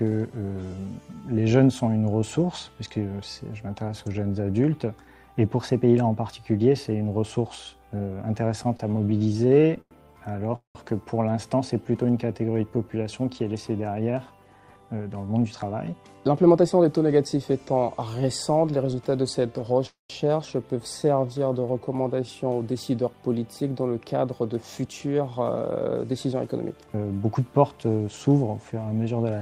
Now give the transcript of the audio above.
que les jeunes sont une ressource, puisque je m'intéresse aux jeunes adultes, et pour ces pays-là en particulier, c'est une ressource intéressante à mobiliser, alors que pour l'instant, c'est plutôt une catégorie de population qui est laissée derrière dans le monde du travail. L'implémentation des taux négatifs étant récente, les résultats de cette recherche peuvent servir de recommandation aux décideurs politiques dans le cadre de futures euh, décisions économiques. Euh, beaucoup de portes euh, s'ouvrent au fur et à mesure de la